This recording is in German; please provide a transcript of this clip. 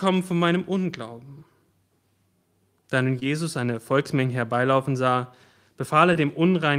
von meinem Unglauben. Da nun Jesus eine Volksmenge herbeilaufen sah, befahl er dem unreinen